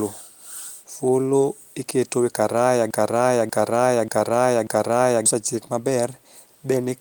fulu iketo e karaya kosechiek maber then